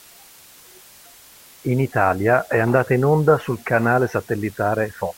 In Italia è andata in onda sul canale satellitare Fox.